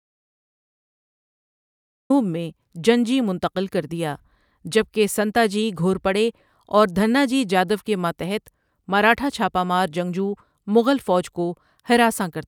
جنوب میں جنجی منتقل کر دیا، جبکہ سنتاجی گھورپَڑے اور دھناجی جادَو کے ماتحت مراٹھا چھاپہ مار جنگجو مغل فوج کو ہراساں کرتے